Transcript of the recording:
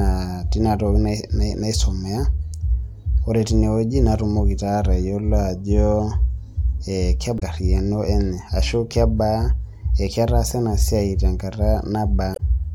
tina toki naisumea ore tinewueji natumoki taa tayiolo ajo eeh kebaa enkariyiano enye ashu kebaa ketaasa ena siai tenkata nabaa